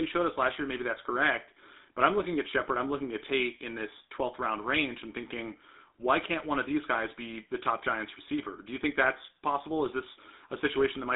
he showed us last year, maybe that's correct. But I'm looking at Shepard, I'm looking at Tate in this 12th round range, and thinking, why can't one of these guys be the top Giants receiver? Do you think that's possible? Is this a situation that might